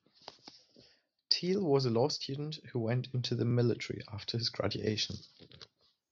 Teele was a law student who went into the military after his graduation.